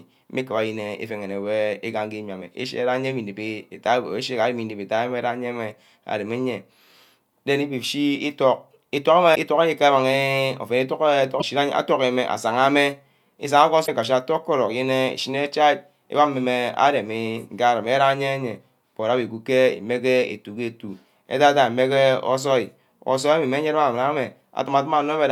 mme kube ayen ifeneme igam ke ímime îshi kewe înep îdai îshi îdack îduck wer oven iduck ashi aduck mme aduck ke kokoro ìshǹì chai gonni mme areme nga aremi yeye but emege etu meh etu îbabai mege osoi. osoîl íme ke ayewo meh aduduma ame